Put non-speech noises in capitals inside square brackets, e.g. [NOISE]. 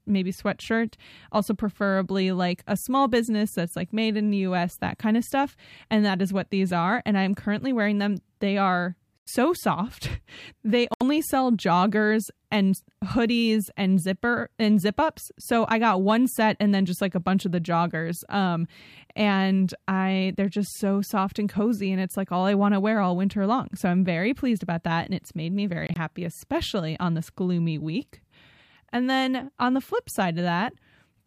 maybe sweatshirt. Also, preferably like a small business that's like made in the U.S. That kind of stuff, and that is what these are. And I'm currently wearing them. They are so soft. [LAUGHS] They only sell joggers and hoodies and zipper and zip ups. So I got one set and then just like a bunch of the joggers. Um, and I they're just so soft and cozy, and it's like all I want to wear all winter long. So I'm very pleased about that, and it's made me very happy, especially on this gloomy week. And then on the flip side of that,